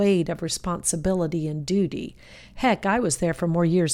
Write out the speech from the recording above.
weight of responsibility and duty. Heck, I was there for more years